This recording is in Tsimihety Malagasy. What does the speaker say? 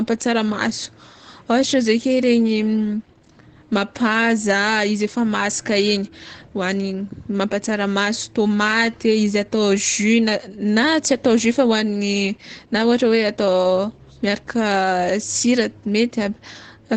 mampatsara maso, ôhatra izy ake regny mapaza, izy efa masaka igny hoagniny mampatsara maso, tômaty e,izy atao jus na tsy atao jus fa hoagniny na ohatra hoe atao miaraka sira mety aby,